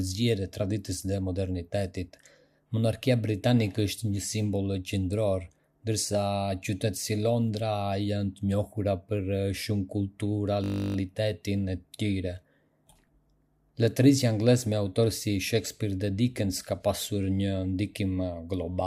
përzierje e traditës dhe modernitetit. Monarkia britanike është një simbol qendror, ndërsa qytete si Londra janë të njohura për shumëkulturalitetin e tyre. Letërsia angleze, me autorë si Shakespeare dhe Dickens, ka pasur një ndikim global.